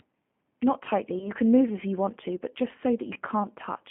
Not tightly, you can move if you want to, but just so that you can't touch.